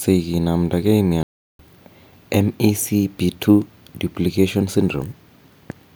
kinamdage miondap MECP2 duplication syndrome?